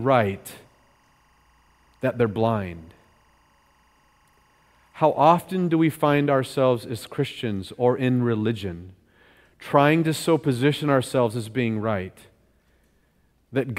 right that they're blind. How often do we find ourselves as Christians or in religion trying to so position ourselves as being right that